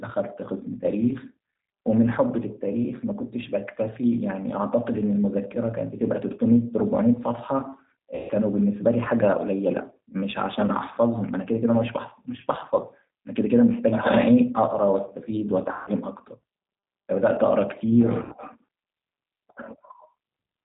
دخلت قسم تاريخ ومن حبي للتاريخ ما كنتش بكتفي يعني أعتقد إن المذكرة كانت بتبقى 300 400 صفحة آه، كانوا بالنسبة لي حاجة قليلة مش عشان أحفظهم أنا كده كده مش بحفظ مش بحفظ أنا كده كده محتاج إن أنا إيه أقرأ وأستفيد وأتعلم أكتر فبدأت أقرأ كتير